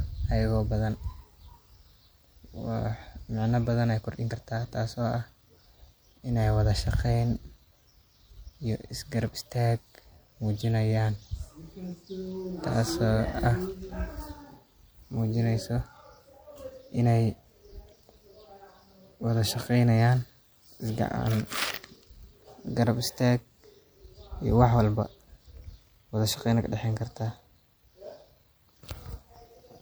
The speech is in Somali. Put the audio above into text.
tas oo mujineysa is garab istag iyo wadha shaqeynayan isgarab istag iyo wax walbo wadha shaqen aya kadaxeyni kartaa.